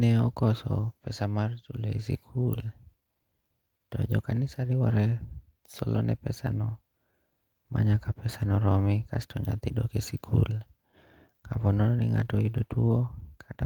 okoso pesa michulo e sikul to jokanisa riwore solo ne pesano manyaka pesano romi kasto nyathi dok e sikul. Ka po nono ni ng'ato oyudo tuo kata